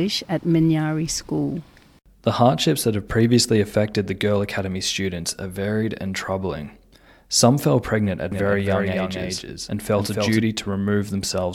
at Minyerri School. The hardships that have previously affected the Girl Academy students are varied and troubling. Some fell pregnant at very young ages and felt a duty to remove themselves